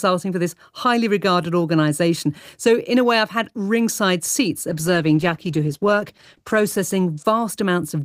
consulting for this highly regarded organisation. So, in a way, I've had ringside seats observing Jakkie do his work, processing vast amounts of